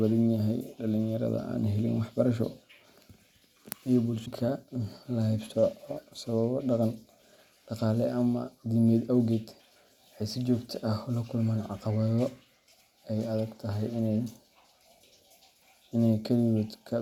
badan yahay, dhalinyarada aan helin waxbarasho, iyo bulshooyinka la haybsooco sababo dhaqan, dhaqaale ama diimeed awgeed waxay si joogto ah ula kulmaan caqabado ay adag tahay inay kaligood ka